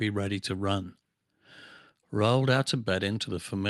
be ready to run. Rolled out of bed into the familiar